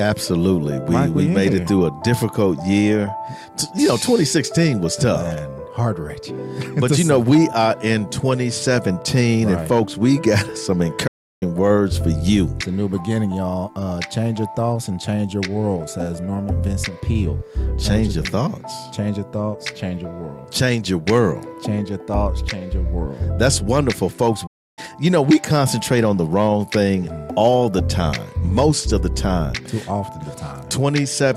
Absolutely. We, Mike, we made it through a difficult year. You know, 2016 was tough. Man. Hard rate. but you know, we are in 2017, right. and folks, we got some encouraging words for you. It's a new beginning, y'all. Uh, change your thoughts and change your world, says Norman Vincent Peale. Change, change your, your thoughts. Change your thoughts, change your world. Change your world. Change your thoughts, change your world. That's wonderful, folks. you know, we concentrate on the wrong thing all the time, most of the time. Too often the time. 2017,